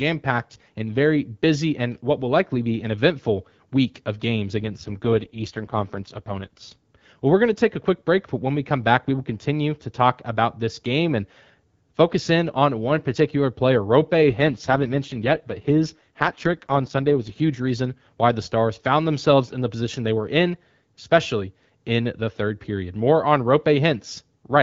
jam packed and very busy and what will likely be an eventful week of games against some good Eastern Conference opponents. Well, we're going to take a quick break, but when we come back, we will continue to talk about this game and focus in on one particular player, Roope Hintz, Haven't mentioned yet, but his hat trick on Sunday was a huge reason why the Stars found themselves in the position they were in, especially in the third period. More on Roope Hintz right